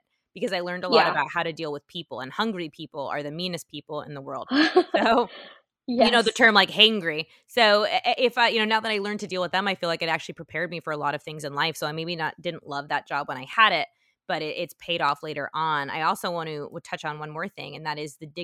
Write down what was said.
because I learned a lot yeah. about how to deal with people and hungry people are the meanest people in the world. So Yes. you know the term like hangry so if i you know now that i learned to deal with them i feel like it actually prepared me for a lot of things in life so i maybe not didn't love that job when i had it but it, it's paid off later on i also want to touch on one more thing and that is the